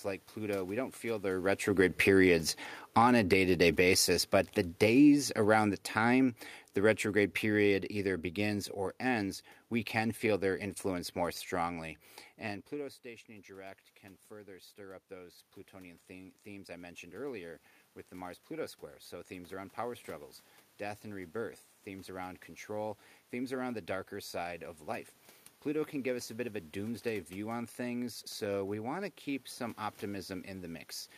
like Pluto, we don't feel their retrograde periods on a day to day basis, but the days around the time the retrograde period either begins or ends, we can feel their influence more strongly. And Pluto stationing direct can further stir up those Plutonian theme- themes I mentioned earlier with the Mars Pluto square. So, themes around power struggles, death and rebirth, themes around control, themes around the darker side of life. Pluto can give us a bit of a doomsday view on things, so we want to keep some optimism in the mix.